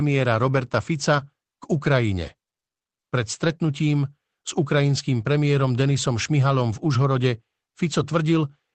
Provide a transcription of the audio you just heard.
premiéra Roberta Fica k Ukrajine. Pred stretnutím s ukrajinským premiérom Denisom Šmihalom v Užhorode Fico tvrdil,